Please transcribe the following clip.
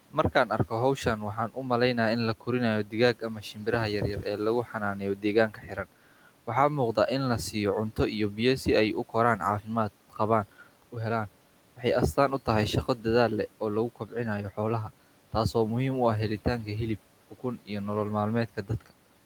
Markaan arko hawshaan, waxaan u malaynaa in la koriyaano digaga ma shimbiraha yaryar ee lagu xanaanaayo deegaanka hiran. Waxaa mugda in la siiyo cunto iyo bIya si ay u koraan caafimaad qabaan u halaan. Waxay aasaan u tahay shaqo dadaal o loogu kobcinayo xoolaha, taasoo muhiim u ah helitaanka hilib, ukun iyo nolol maalmeedka dadka.